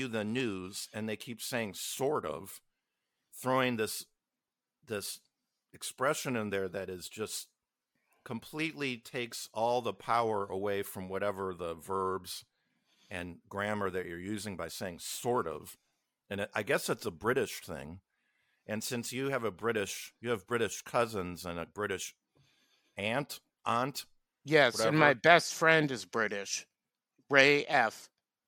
you the news, and they keep saying sort of, throwing this this expression in there that is just completely takes all the power away from whatever the verbs and grammar that you're using by saying sort of and i guess it's a british thing and since you have a british you have british cousins and a british aunt aunt yes whatever. and my best friend is british ray f